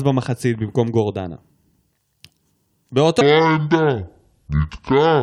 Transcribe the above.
במחצית במקום גורדנה. באותו העמדה, נתקע,